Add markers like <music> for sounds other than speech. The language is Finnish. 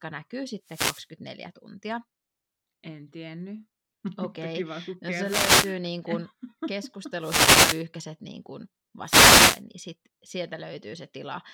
näkyy sitten 24 tuntia. En tiennyt. <laughs> Okei, okay. no se löytyy niin kuin <laughs> keskusteluista, kun pyyhkäset niin kuin vasemmalle, niin sit sieltä löytyy se tila.